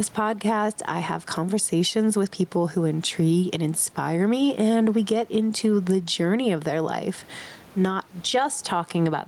podcast, I have conversations with people who intrigue and inspire me, and we get into the journey of their life, not just talking about